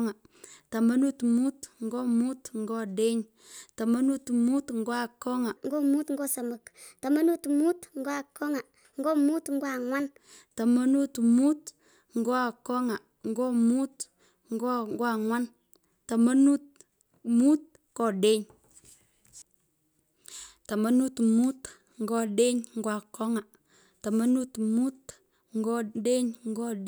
tamanut mut nyo akong'a nyo mut nyo odeny, tamanut mut nyo akony'a ngo mut ngo somok, tamanut mut nyo akong’a nyo mut ngo anywan, tomanut mut nyo odeny, tamanut mut nyo odeny ngo akong'a, tamanut mut ngo odeny ngo